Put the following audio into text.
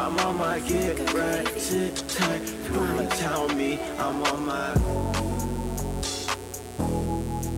I'm on my get right, sit tight on me, I'm on my.